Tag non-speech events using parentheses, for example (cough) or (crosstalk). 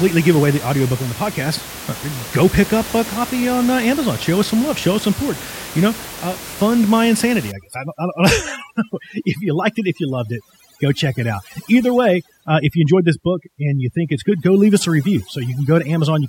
give away the audiobook on the podcast, uh, go pick up a copy on uh, Amazon. Show us some love, show us some support. You know, uh, fund my insanity, I guess. I don't, I don't, (laughs) I don't know. if you liked it, if you loved it, go check it out. Either way, uh, if you enjoyed this book and you think it's good, go leave us a review. So you can go to Amazon, you